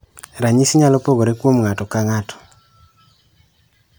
Ranyisi nyalo pogore kuom ng'ato ka ng'ato.